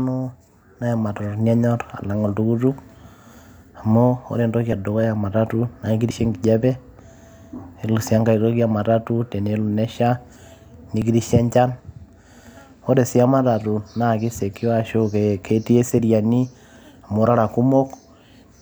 nanu naa imatatuni anyorr alang oltukutuk amu ore entoki edukuya ematatu naa ekirishe enkijape yiolo sii enkae toki ematatu tenelo nesha nikirishe enchan ore sii ematatu naa ki secure ashu ketii eseriani amu irara kumok